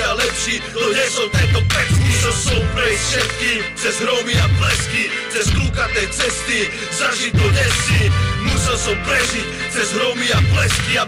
a lepší, To doniesol tento pecky Musel som prejsť všetky, cez hromy a plesky cesty, zažiť to desi Musel som prežiť cez hromy a plesky Aby